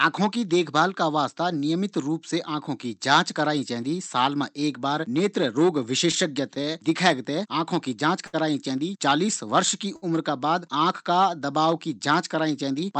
आँखों की देखभाल का वास्ता आँखों की साल मा एक बार नियमित जाँच कराईं चैन्दी साल मा एक बार नेत्र रोग विशेषज्ञ थें दिखेक आँखों की जाँच कराईं चैन्दी। चालीस वर्ष की उम्र का बाद आँख का दबाव की जाँच कराई चैन्दी।